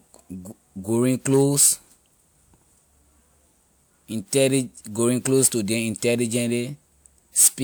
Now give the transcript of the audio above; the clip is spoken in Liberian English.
go- going close intelli- going close to them intelligently